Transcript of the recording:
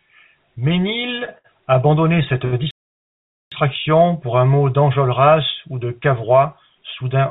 Mesnil abandonnait cette distraction pour un mot d'Enjolras ou de Cavrois soudain